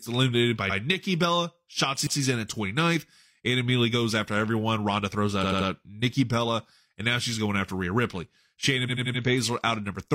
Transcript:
eliminated by Nikki Bella. Shotzi's in at 29th and immediately goes after everyone. Ronda throws out Nikki Bella, and now she's going after Rhea Ripley. Shayna Baszler out at number